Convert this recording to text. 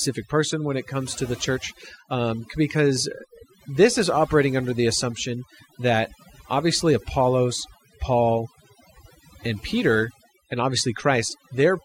specific person when it comes to the church um, because this is operating under the assumption that obviously Apollos, Paul, and Peter and obviously Christ, they're